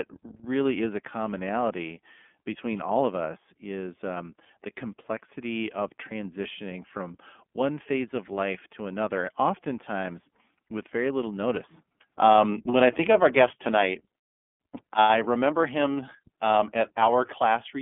really is a commonality between all of us is um, the complexity of transitioning from one phase of life to another, oftentimes with very little notice. Um, when I think of our guest tonight, I remember him um, at our class